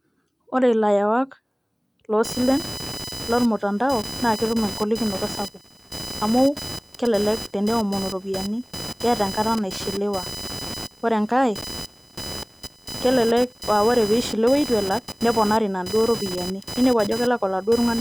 Ore ilayawak loosilen lormutandao engolikinoto sapuk amu kelelek teneomonu iropiyiani keeta enkata naishiliwa, ore enkae kelelek aa ore pee ishiliwa itu elak neponari inaduo ropiyiani ninepu ajo kelak oladuo tung'ani